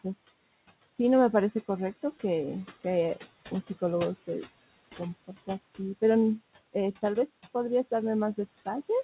sí, no me parece correcto que, que un psicólogo se comporte así, pero mm, eh, tal vez podrías darme más detalles.